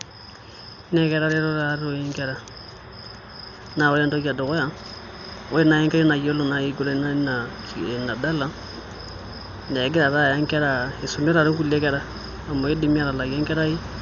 naa ketareto taadoi inkera naa ore entoki edukuya, naa ore naaji enkerai nayiolo inadala naa isumita ake kulie kera naa kidimi atalaaki enkerai